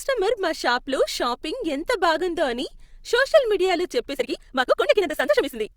Customer మా షాపులో shopping ఎంత బాగుందో అని సోషల్ మీడియాలో చెప్పేసరికి మాకు కొండెక్కినంత సంతోషమేసింది.